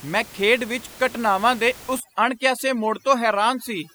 ਮੈਂ ਖੇਡ ਵਿੱਚ ਘਟਨਾਵਾਂ ਦੇ ਉਸ ਅਣਕਿਆਸੇ ਮੋਡ਼ ਤੋਂ ਹੈਰਾਨ ਸੀ।